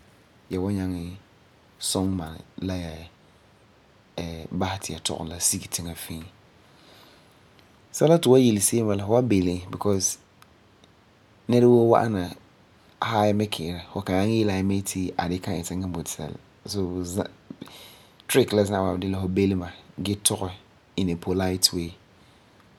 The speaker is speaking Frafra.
Sɛla ti fu wa yele se'em bala, fu wa belum. So, trick la za'a de la fu belum ba gee tɔŋɛ in a polite way.